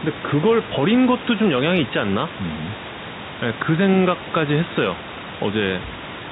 근데 그걸 버린 것도 좀 영향이 있지 않나? 음. 음. 네, 그 생각까지 했어요. 어제